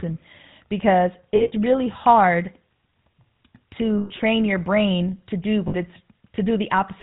and because it's really hard to train your brain to do what it's to do the opposite